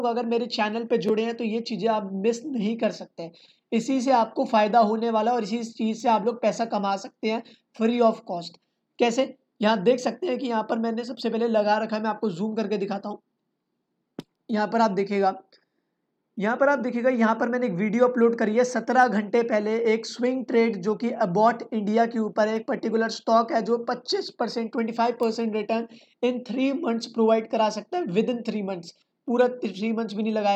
अगर मेरे चैनल पर जुड़े हैं तो ये चीज़ें आप मिस नहीं कर सकते हैं इसी से आपको फ़ायदा होने वाला और इसी चीज़ से आप लोग पैसा कमा सकते हैं फ्री ऑफ कॉस्ट कैसे यहाँ देख सकते हैं कि यहाँ पर मैंने सबसे पहले लगा रखा है मैं आपको जूम करके दिखाता हूँ यहाँ पर आप देखेगा यहाँ पर आप देखिएगा यहाँ पर मैंने एक वीडियो अपलोड करी है सत्रह घंटे पहले एक स्विंग ट्रेड जो कि अबॉट इंडिया के ऊपर एक पर्टिकुलर स्टॉक है जो पच्चीस percent twenty five percent return in three months provide करा सकता है विद इन थ्री मंथ्स पूरा थ्री मंथ्स भी नहीं लगाएगा